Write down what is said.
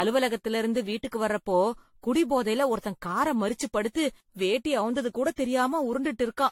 அலுவலகத்திலிருந்து வீட்டுக்கு வர்றப்போ, குடிபோதைல ஒருத்தன் கார மறிச்சு படுத்து, வேட்டி அவுந்ததுகூடத் தெரியாம உருண்டுட்டு இருக்கான்.